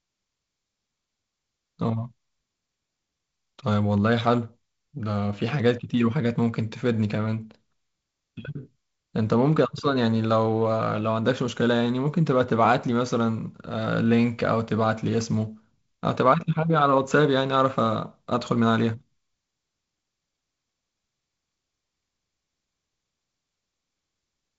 اه طيب والله حلو ده في حاجات كتير وحاجات ممكن تفيدني كمان انت ممكن اصلا يعني لو لو عندكش مشكله يعني ممكن تبقى تبعت لي مثلا آه، لينك او تبعت لي اسمه او تبعت لي حاجه على واتساب يعني اعرف أ- ادخل من عليها